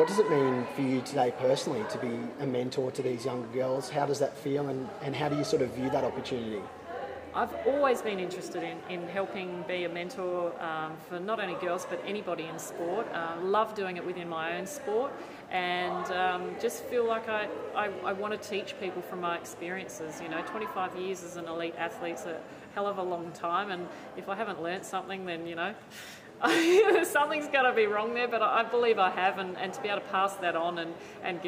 what does it mean for you today personally to be a mentor to these young girls? How does that feel and, and how do you sort of view that opportunity? I've always been interested in, in helping be a mentor um, for not only girls but anybody in sport. Uh, love doing it within my own sport and um, just feel like I, I, I, want to teach people from my experiences. You know, 25 years as an elite athlete is a hell of a long time and if I haven't learnt something then, you know, Something's got to be wrong there, but I believe I have, and, and to be able to pass that on and, and